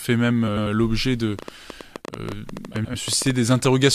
fait même l'objet de. a même suscité des interrogations,